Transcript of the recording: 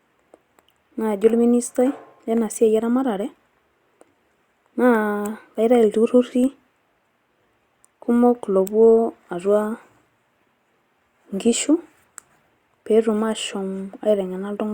naaji ol minister ai lena siai eramatare , naa kaitayu ilturruri kumok loopuo atua nkishu pee etum aashoom aiteng`ena